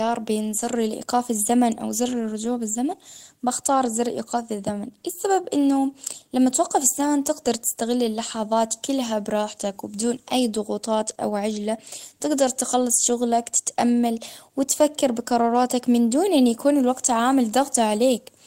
بين زر لإيقاف الزمن أو زر الرجوع بالزمن ،بختار زر إيقاف الزمن، السبب إنه لما توقف الزمن تقدر تستغل اللحظات كلها براحتك، وبدون أي ضغوطات أو عجلة تقدر تخلص شغلك تتأمل، وتفكر بقراراتك من دون أن يكون الوقت عامل ضغط عليك،